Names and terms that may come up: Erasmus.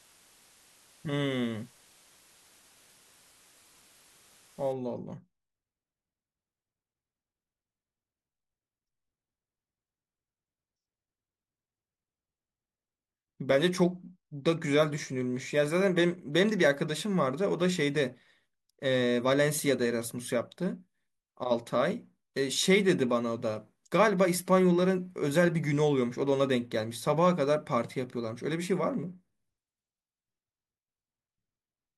Hmm. Allah Allah. Bence çok da güzel düşünülmüş. Ya zaten benim, benim de bir arkadaşım vardı. O da şeyde e, Valencia'da Erasmus yaptı. 6 ay. E, şey dedi bana o da. Galiba İspanyolların özel bir günü oluyormuş. O da ona denk gelmiş. Sabaha kadar parti yapıyorlarmış. Öyle bir şey var mı?